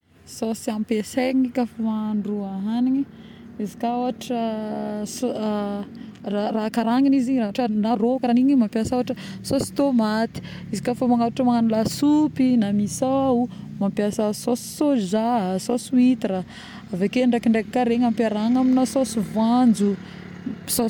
Sosy ampiasaigny ka fa mahandro agniny, izy ka ˂noise˃ raha aka ragnony izy na ôhatra rô karaha igny, mampiasa ôhatra sosy tômaty, izy ka fa ôhatra magnano lasopy, mi-sao mampiasa soja, sosy hûitre, avekeo ndraiky ndraiky ka ampiarahagna amina sosy voanjo, sosy